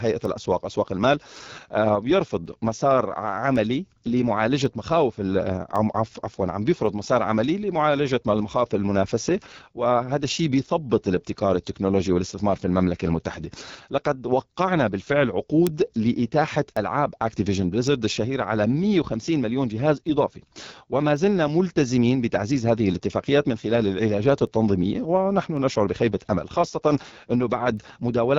هيئة الأسواق أسواق المال آه، يرفض مسار عملي لمعالجه مخاوف آه، عفوا عم بيفرض مسار عملي لمعالجه مخاوف المنافسه وهذا الشيء بيثبط الابتكار التكنولوجي والاستثمار في المملكه المتحده. لقد وقعنا بالفعل عقود لاتاحه العاب اكتيفيجن بليزرد الشهيره على 150 مليون جهاز اضافي وما زلنا ملتزمين بتعزيز هذه الاتفاقيات من خلال العلاجات التنظيميه ونحن نشعر بخيبه امل خاصه انه بعد مداولات